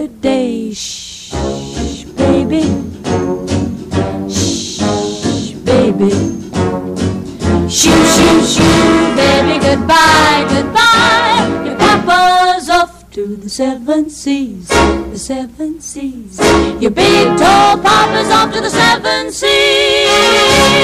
to the seven seas, the seven seas. Your big tall poppers off to the seven